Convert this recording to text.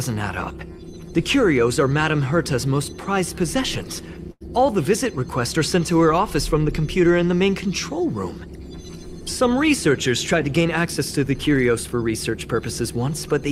doesn't add up. The curios are Madame Herta's most prized possessions. All the visit requests are sent to her office from the computer in the main control room. Some researchers tried to gain access to the curios for research purposes once, but they